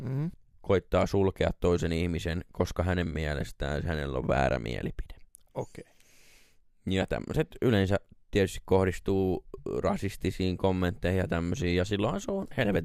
mm-hmm. koittaa sulkea toisen ihmisen, koska hänen mielestään hänellä on väärä mielipide. Okei. Okay. Ja tämmöiset yleensä tietysti kohdistuu rasistisiin kommentteihin ja tämmöisiin, ja silloin se on helvetin